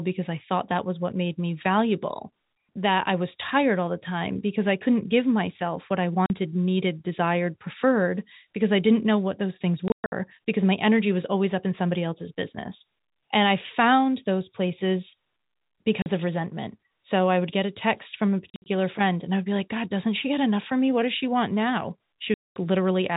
because I thought that was what made me valuable. That I was tired all the time because I couldn't give myself what I wanted, needed, desired, preferred because I didn't know what those things were because my energy was always up in somebody else's business. And I found those places because of resentment. So I would get a text from a particular friend and I would be like, God, doesn't she get enough from me? What does she want now? She literally